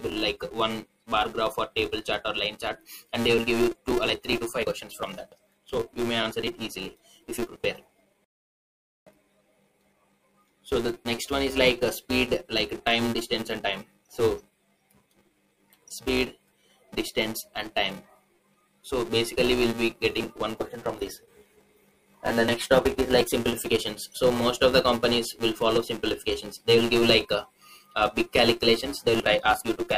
like one bar graph or table chart or line chart and they will give you two uh, like three to five questions from that so you may answer it easily if you prepare so the next one is like a uh, speed like time distance and time so speed distance and time so basically we'll be getting one question from this and the next topic is like simplifications so most of the companies will follow simplifications they will give like a, uh, a uh, big calculations they will ask you to